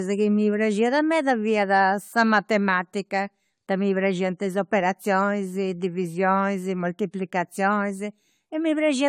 chi mi praxiat meda fiat sa matematica, poita mi praxiant is operazionis, divisionis, moltiplicazionis, e mi praxiat